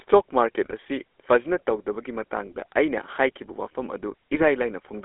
stock market ꯑꯁꯤ ꯐꯖꯅ ꯇꯧꯗꯕꯒꯤ ꯃꯇꯥꯡꯗ ꯑꯩꯅ ꯍꯥꯏꯈꯤꯕ ꯋꯥꯐꯝ ꯑꯗꯨ ꯏꯔꯥꯏ ꯂꯥꯏꯅ